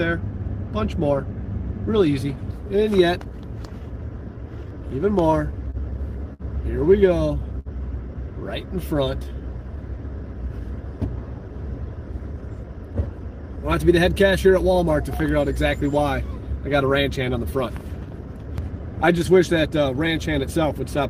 there. Bunch more. Real easy. And yet, even more. Here we go. Right in front. I'll have to be the head cashier at Walmart to figure out exactly why I got a ranch hand on the front. I just wish that uh, ranch hand itself would stop